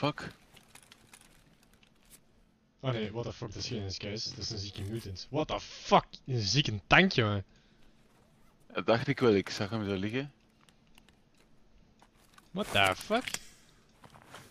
fuck? Oh nee, what the fuck, dat is geen SKS. Dat is een zieke mutant. What the fuck, een zieke tank, man. Dat dacht ik wel, ik zag hem zo liggen. What the fuck?